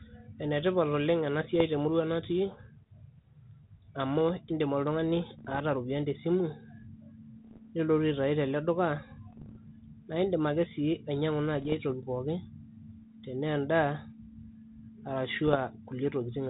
enetipat oleng' enasiai temurua natii amu idim oltung'ani aata iropiyiani tesimu nilotu aitau tele duka, naa idim ake sii anyang'u aitoki pooki , tenaa edaa arushu aa kulie tokitin